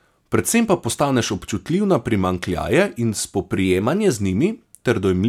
Predvsem pa postaneš občutljiv na primanjkljaje in spoprijemanje z njimi ter